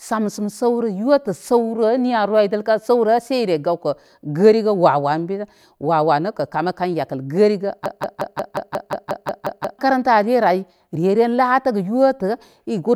samsən səwrə yotə səwrə niy roydəl kaw səwrə suy ire gawkə gərigə wa'wa'nbi nə. Wa'wa' nəkə kaməkan yakəl gərigə makantarerə ay reren latəgatəgə yotə ni ur